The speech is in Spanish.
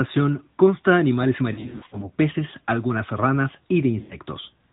alimentación consta de animales marinos como peces, algunas ranas, y de insectos.